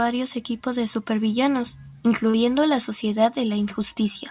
varios equipos de supervillanos, incluyendo la Sociedad de la injusticia.